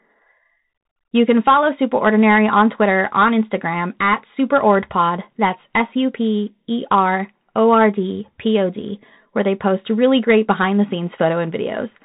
You can follow Super Ordinary on Twitter, on Instagram, at SuperOrdPod, that's S-U-P-E-R-O-R-D-P-O-D, where they post really great behind-the-scenes photo and videos.